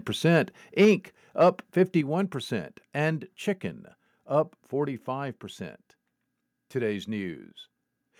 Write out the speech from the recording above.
Inc. up 51%, and Chicken up 45%. Today's news